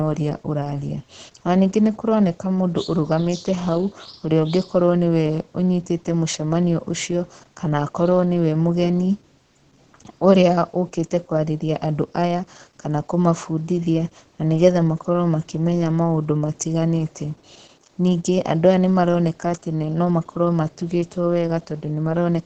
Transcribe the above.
ũrĩa ũraria ona ningĩ nĩ kũroneka mũndũ ũrũgamĩte hau ũrĩa ũngĩkorwo nĩwe ũnyitĩte mũcemanio ũcio kana akorwo nĩwe mũgeni ũrĩa ũkĩte kwarĩria andũ aya kana kũmabundithia na nĩgetha makorwo makĩmenya maũndũ marĩa matiganĩte. Ningĩ andũ aya nĩ maroneka atĩ no makorwo matugĩtwo wega tondũ nĩ maronekana